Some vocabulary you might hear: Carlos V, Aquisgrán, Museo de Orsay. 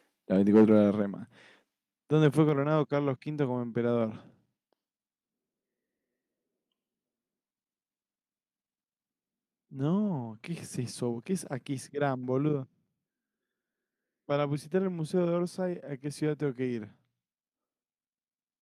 La 24 de rema. ¿Dónde fue coronado Carlos V como emperador? No, ¿qué es eso? ¿Qué es Aquisgrán, boludo? Para visitar el Museo de Orsay, ¿a qué ciudad tengo que ir?